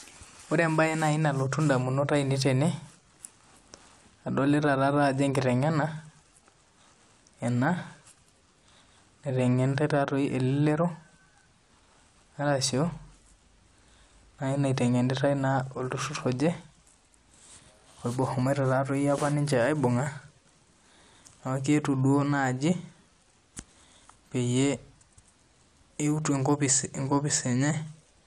Ore embae nalotu edamunot ainei tene adolita Ajo enkiteng'ena ena naitengenitai taadoi elelero ashu naitengenitai olturur oje ohomoite apa ninche aibung'a neeku keetuo naaji peyie etuo enkopis enye